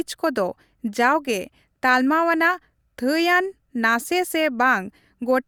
H ᱠᱚᱫᱚ ᱡᱟᱣᱜᱮ ᱛᱟᱞᱢᱟᱣᱟᱱᱟᱜ/ᱛᱷᱟᱹᱭᱟᱱ, ᱱᱟᱥᱮ ᱥᱮ ᱵᱟᱝ